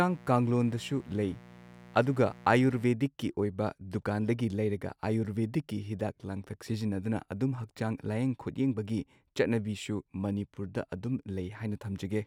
ꯀꯥꯡꯂꯣꯟꯗꯁꯨ ꯂꯩ ꯑꯗꯨꯒ ꯑꯌꯨꯔꯕꯦꯗꯤꯛꯀꯤ ꯑꯣꯏꯕ ꯗꯨꯀꯥꯟꯗꯒꯤ ꯂꯩꯔꯒ ꯑꯌꯨꯔꯕꯦꯗꯤꯛꯀꯤ ꯍꯤꯗꯥꯛ ꯂꯥꯡꯊꯛ ꯁꯤꯖꯤꯟꯅꯗꯨꯅ ꯑꯗꯨꯝ ꯍꯛꯆꯥꯡ ꯂꯥꯌꯦꯡ ꯈꯣꯠꯌꯦꯡꯕꯒꯤ ꯆꯠꯅꯕꯤꯁꯨ ꯃꯅꯤꯄꯨꯔꯗ ꯑꯗꯨꯝ ꯂꯩ ꯍꯥꯏꯅ ꯊꯝꯖꯒꯦ꯫